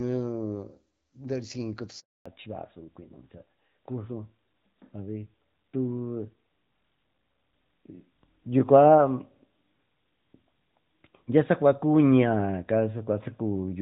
kuño deery siy cutusaa chiva su kusu yucua dya saacua ñaaca sacua